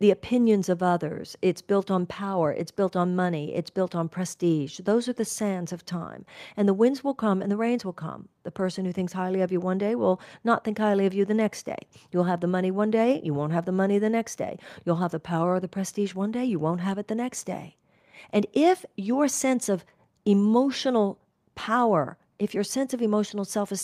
the opinions of others, it's built on power, it's built on money, it's built on prestige, those are the sands of time. And the winds will come and the rains will come. The person who thinks highly of you one day will not think highly of you the next day. You'll have the money one day, you won't have the money the next day. You'll have the power or the prestige one day, you won't have it the next day. And if your sense of emotional power if your sense of emotional self